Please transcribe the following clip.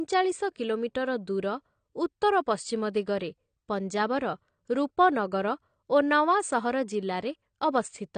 ପଇଁଚାଳିଶ କିଲୋମିଟର ଦୂର ଉତ୍ତର ପଶ୍ଚିମ ଦିଗରେ, ପଞ୍ଜାବର ରୂପନଗର ଓ ନଓ୍ୱାଁସହର ଜିଲ୍ଲାରେ ଅବସ୍ଥିତ ।